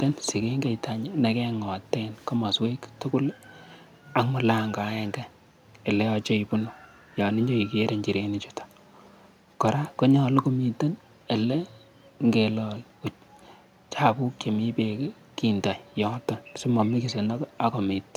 sigengeit any ii negeng'oten komoswek tugul ak mulango agenge ole yoche ibunu yon inye igere njirenik chuto, kora konyolu komiten ele igelol chabuk chemi beek kindo yoton simomixenok ak amitwogik